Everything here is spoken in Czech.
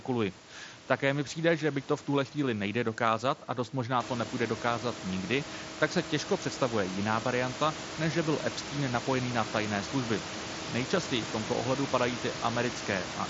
spekuluji. Také mi přijde, že byť to v tuhle chvíli nejde dokázat a dost možná to nepůjde dokázat nikdy, tak se těžko představuje jiná varianta, než že byl Epstein napojený na tajné služby службы Nejčastěji v tomto ohledu padají ty americké a